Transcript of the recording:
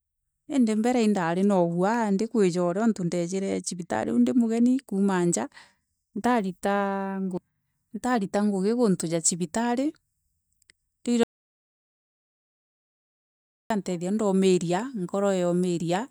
indi mbere indari na uguaa ndikwija ooreo onto ndeejire cibitari ndi mageni kuuma nja, ntaarita ngugi kuntu ja cibitari riu irio aantethia ndaumiria nkoro yaumiria